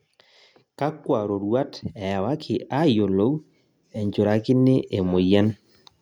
Kakwa roruat ewaaki ayiolou enjurakini emoyian?